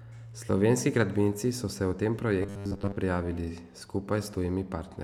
Slovenski gradbinci so se v tem projektu zato prijavili skupaj s tujimi partnerji.